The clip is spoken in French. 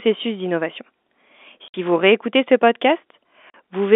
processus d'innovation. Si vous réécoutez ce podcast, vous verrez